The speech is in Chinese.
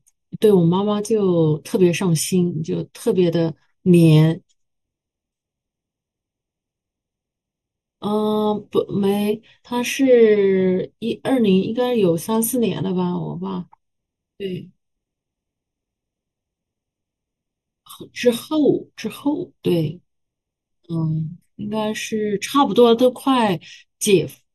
对我妈妈就特别上心，就特别的黏。嗯，不，没，他是一二零，应该有三四年了吧，我吧，对，之后之后，对，嗯，应该是差不多都快解